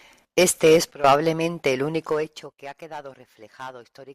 Este es probablemente el único hecho que ha quedado reflejado